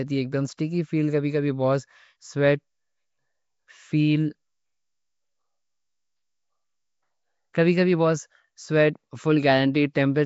رہتی ہے۔ ایک دم سٹیکی فیل، کبھی کبھی بس؛ سویٹ فیل کبھی کبھی بس، سویٹ فل گارنٹی۔ ٹیمپریچر